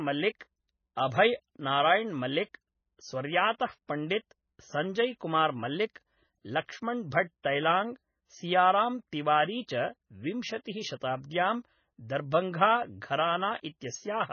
मल्लिक्, अभय् नारायण् मल्लिक्, स्वर्यातः पण्डित् सञ्जय् कुमार् मल्लिक्, लक्ष्मण् भट्ट् तैलाङ्ग्, सियाराम् तिवारी च विंशतिः शताब्द्यां, दर्भङ्गा घराना इत्यस्याः